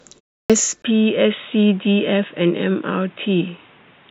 S P S C D F and M R T